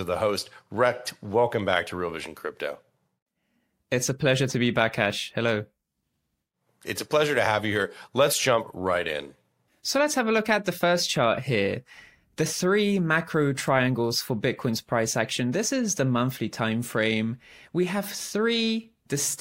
of the host. Rekt, welcome back to Real Vision Crypto. It's a pleasure to be back, Ash. Hello. It's a pleasure to have you here. Let's jump right in. So, let's have a look at the first chart here the three macro triangles for Bitcoin's price action. This is the monthly time frame. We have three